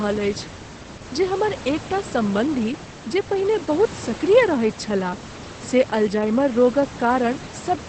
रहल अछि जे हमर एकटा सम्बन्धी जे पहिने बहुत सक्रिय रहैत छलाह से अल्जाइमर रोगक कारण सबटा